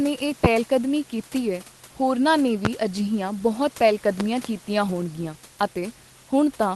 ਨੇ ਇਹ ਪਹਿਲਕਦਮੀ ਕੀਤੀ ਐ, ਹੋਰਨਾਂ ਨੇ ਵੀ ਅਜਿਹੀਆਂ ਬਹੁਤ ਪਹਿਲਕਦਮੀਆਂ ਕੀਤੀਆਂ ਹੋਣਗੀਆਂ ਅਤੇ ਹੁਣ ਤਾਂ